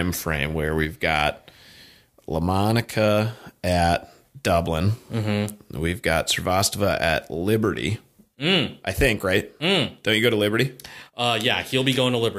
frame where we've got LaMonica at Dublin. Mm-hmm. We've got Servastova at Liberty. Mm. I think, right? Mm. Don't you go to Liberty? Uh, yeah, he'll be going to Liberty.